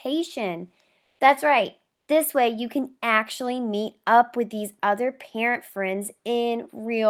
location. That's right. This way, you can actually meet up with these other parent friends in real